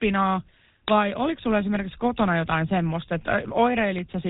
kapinaa vai oliko sulla esimerkiksi kotona jotain semmoista, että oireilit sä